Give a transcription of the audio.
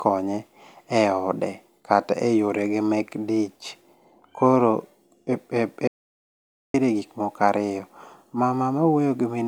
konye e ode kata e yore ge mek dich. Koro e nitiere gik moko ariyo. Mama mawuoyo gi mine